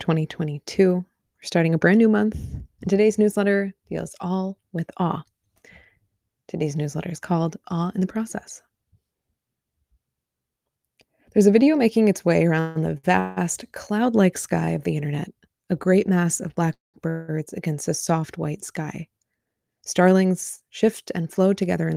2022. We're starting a brand new month, and today's newsletter deals all with awe. Today's newsletter is called Awe in the Process. There's a video making its way around the vast, cloud like sky of the internet, a great mass of blackbirds against a soft white sky. Starlings shift and flow together in